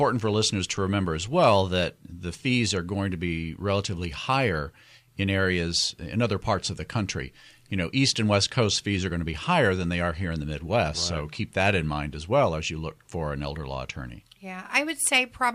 important for listeners to remember as well that the fees are going to be relatively higher in areas in other parts of the country. You know, East and West Coast fees are going to be higher than they are here in the Midwest. Right. So keep that in mind as well as you look for an elder law attorney. Yeah, I would say